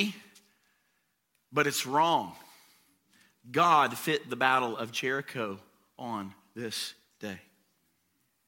but it's wrong. God fit the battle of Jericho on this day.